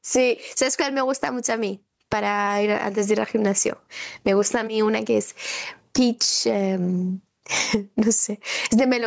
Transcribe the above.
Sí, ¿sabes cuál me gusta mucho a mí para ir a- antes de ir al gimnasio? Me gusta a mí una que es peach, em, no sé, es de